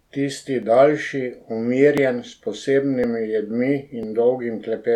Tisti daljši, umirjen, s posebnimi jedmi in dolgim